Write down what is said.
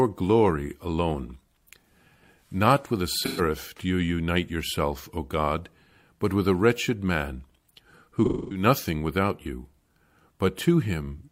glory alone. Not with a seraph do you unite yourself, O God, but with a wretched man, who nothing without you. But to him